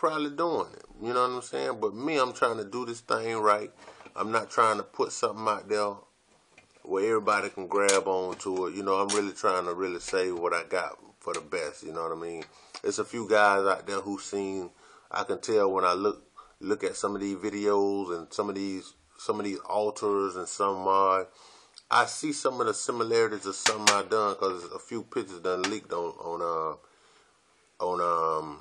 probably doing it. You know what I'm saying? But me, I'm trying to do this thing right. I'm not trying to put something out there where everybody can grab onto it. You know, I'm really trying to really save what I got for the best. You know what I mean? It's a few guys out there who seen. I can tell when I look look at some of these videos and some of these some of these altars and some mod, I see some of the similarities of some I done because a few pictures done leaked on on uh, on um